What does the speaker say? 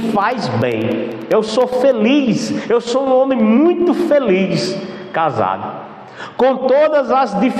faz bem. Eu sou feliz, eu sou um homem muito feliz casado com todas as